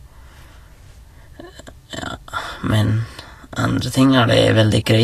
Ja, men andre ting er det veldig